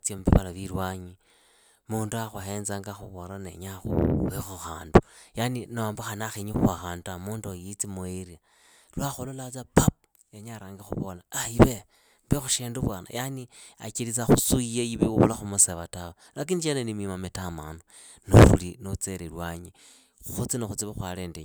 mbivala viilwanyi, mundu akhuhenzanga akhuvole ndenya khuhekhu khandu, khali nakhenyi khuha khandu tawe munduyo yitsi muu area, lwakhulolatsa pap, yenya arange khuvola ive mbekhu shindu vwana. yani achelitsaa khuzuia iwe u uvule khumusava tawe, lakini chenecho ni mima mitamanu. Nuuruli nuutsile ilwanyi, khutse nee va khwalinda